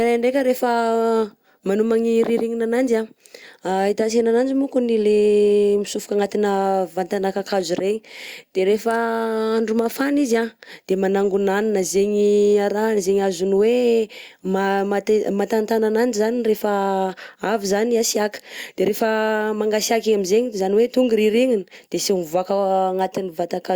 ndreka rehefa manomagny ririgninananjy: a hitantsena ananjy mokony le mitsofoka agnatina vatagna kakazo regny, de rehefa andro mafana izy an de manangona hanina zegny arahany zegny azony hoe matez- matantagna ananjy zany rehefa avy zany hatsiaka, de rehefa mangatsiaka igny aminjegny zany hoe tonga rirignina de tsy mivoaka ao- agnatin'ny vatan-kazo